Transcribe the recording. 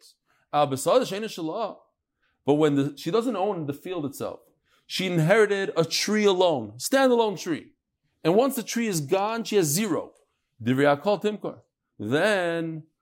Ah, but when the, she doesn't own the field itself, she inherited a tree alone, standalone tree. And once the tree is gone, she has zero. Then,